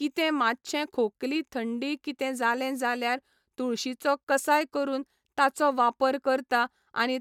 कितें मातशें खोकली थंडी कितें जालें जाल्यार तुळशीचो कसाय करून ताचो वापर करता आनी